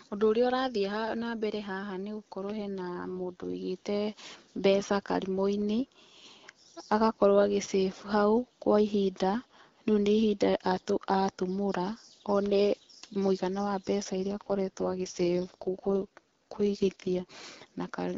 Ũndũ ũrĩa ũrathiĩ na mbere haha nĩ gũkorwo hena mũndũ wĩigĩte mbeca karimũ-inĩ, agakorwo agĩ save hau, kwa ihinda. Rĩu ni ihinda atumũra one muigana wa mbeca iria akoretwo agĩ save, kuigithia